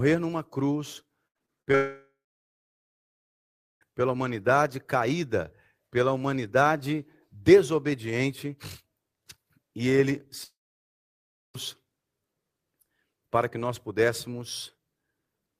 morrer numa cruz pela pela humanidade caída, pela humanidade desobediente e ele se cruz para que nós pudéssemos